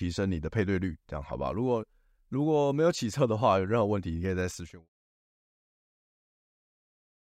提升你的配对率，这样好吧？如果如果没有起色的话，有任何问题，你可以在私讯问我，或是呃一对一咨询，好吧？